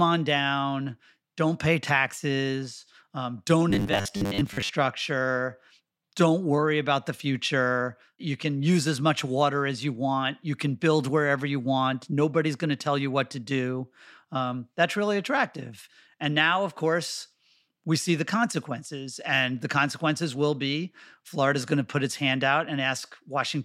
on down, don't pay taxes, um, don't invest in infrastructure." Don't worry about the future. You can use as much water as you want. You can build wherever you want. Nobody's going to tell you what to do. Um, that's really attractive. And now, of course, we see the consequences, and the consequences will be Florida is going to put its hand out and ask Washington,